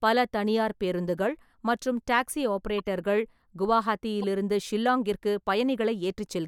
பல தனியார் பேருந்துகள் மற்றும் டாக்சி ஆபரேட்டர்கள் குவஹாத்தியிலிருந்து ஷில்லாங்கிற்கு பயணிகளை ஏற்றிச்